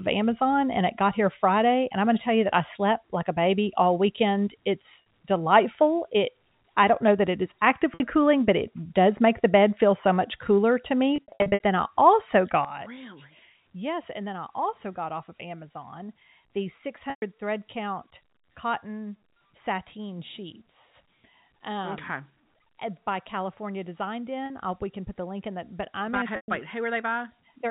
of Amazon and it got here Friday. And I'm gonna tell you that I slept like a baby all weekend. It's delightful. It I don't know that it is actively cooling, but it does make the bed feel so much cooler to me. Eh, but then I also got really? Yes. And then I also got off of Amazon the 600 thread count cotton sateen sheets. Um, okay. By California Design Den. I'll, we can put the link in that. But I'm going to wait, you. Who are they by? They're